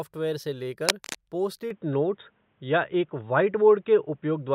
software से लेकर post it notes या एक व्हाइटबोर्ड के उपयोग